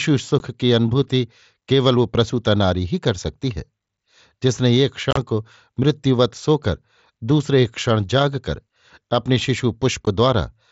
शिशु सुख की अनुभूति केवल वो प्रसूता नारी ही कर सकती है जिसने एक क्षण को मृत्युवत सोकर दूसरे क्षण जागकर अपने शिशु पुष्प द्वारा